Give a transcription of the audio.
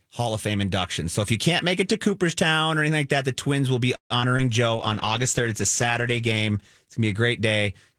Hall of Fame induction. So if you can't make it to Cooperstown or anything like that, the Twins will be honoring Joe on August 3rd. It's a Saturday game. It's going to be a great day.